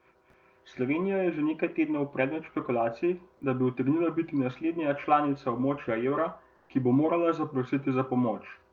Slovenija je že nekaj tednov predmet špekulacij, da bi utegnila biti naslednja članica območja evra, ki bo morala zaprositi za pomoč.